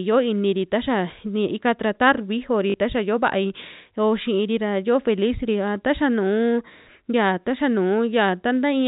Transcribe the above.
yoo iniri taxa ni ika tratar vijiyori, ta xio vaai yo xiiri ra yoo feliz'ri a taxa nuu, ya taxa nuu ya ta taia